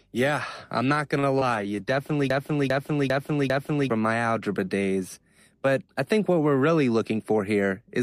Yeah, I'm not going to lie. You definitely from my algebra days. But I think what we're really looking for here is